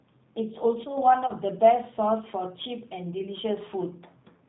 it's also one of the best source for cheap and delicious food